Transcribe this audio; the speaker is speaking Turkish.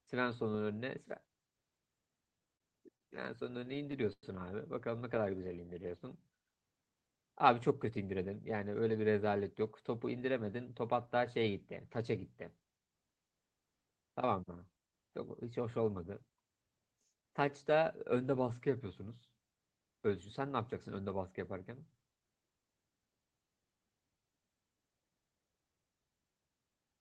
Svensson'un önüne. Sve- Svensson'un önüne indiriyorsun abi. Bakalım ne kadar güzel indiriyorsun. Abi çok kötü indirdin. Yani öyle bir rezalet yok. Topu indiremedin. Top hatta şeye gitti. Yani, taça gitti. Tamam mı? Çok, hiç hoş olmadı. Taçta önde baskı yapıyorsunuz. Özgür sen ne yapacaksın önde baskı yaparken?